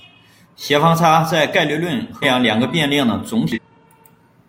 协方差在概率论和量两个变量的总体